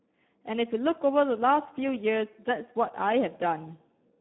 and if you look over the last few years that's what I have done